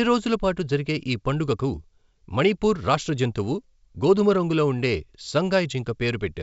రోజుల పాటు జరిగే ఈ పండుగకు మణిపూర్ రాష్ట్ర జంతువు, గోధుమ రంగులో ఉండే సంగాయ్ జింక పేరు పెట్టారు.